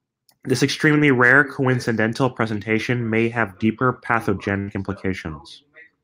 This extremely rare coincidental presentation may have deeper pathogenic implications.